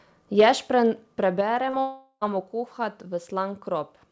Ješprenj preberemo damo kuhat v slan krop.